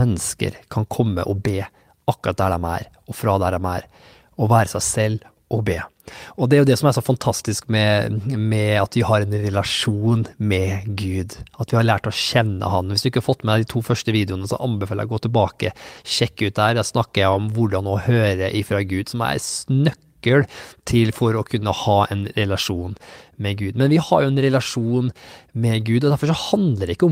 mennesker kan komme og be akkurat der de er, og fra der de er. Å være seg selv å be. Og det er jo det som er så fantastisk med, med, at vi har en relasjon med Gud. At vi har lært å kjenne Han. Hvis du ikke har fått med deg de to første videoene, så anbefaler jeg å gå tilbake, sjekke ut der. Der snakker jeg om hvordan å høre ifra Gud, som er snøkkel til for å kunne ha en relasjon med Gud. Men vi har jo en relasjon med Gud, og derfor så handler det ikke